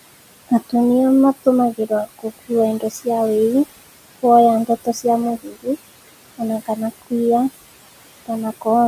"Atumia matũmagĩrwa gũkua indo cia wĩi, kwoya ndeto cia mũhũhũ ona kana kwiya,"Bw Koome